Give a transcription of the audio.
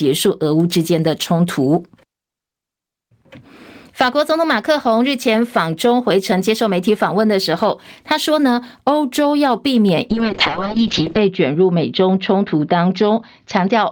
结束俄乌之间的冲突。法国总统马克龙日前访中回程接受媒体访问的时候，他说呢，欧洲要避免因为台湾议题被卷入美中冲突当中，强调